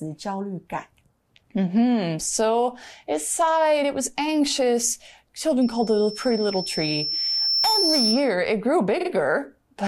焦虑感。嗯哼。So it sighed, it was anxious. Children called it a pretty little tree. Every year it grew bigger but